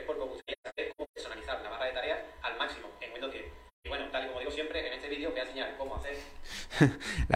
porque os gustaría saber cómo personalizar la barra de tareas al máximo en Windows 10. bueno, tal y como digo siempre, en este vídeo voy a enseñar cómo hacer... la